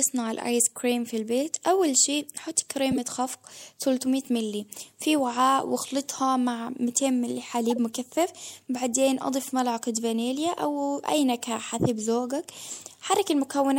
تسمع الأيس كريم في البيت، أول شيء تحط كريمة خفق ثلثمائة ملي في وعاء وإخلطها مع مأتين ملي حليب مكثف، بعدين أضيف ملعقة فانيليا أو أي نكهة حسب ذوجك، حركي المكونات